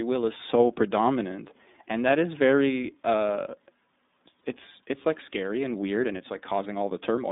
will is so predominant, and that is very. Uh, it's it's like scary and weird and it's like causing all the turmoil